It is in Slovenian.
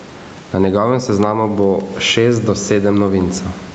Na njegovem seznamu bo šest do sedem novincev.